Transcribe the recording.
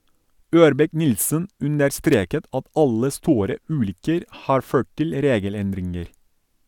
Ørbeck-Nilssen understreket at alle store ulykker har ført til regelendringer.